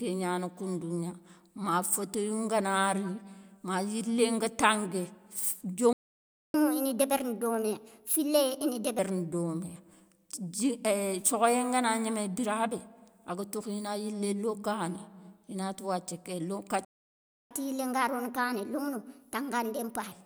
gnana koundou gna ma fétéyou ngana ri, ma yilé nga tangué, dionŋou ina débérini doméya, filéyé ina débérini doméya, dji sokhéyé ngana gnémé bira bé, agatokhina yilé lo kani, inati wathia ké lokati yilé nga ronokani, lomounou; tangandé, mpayi,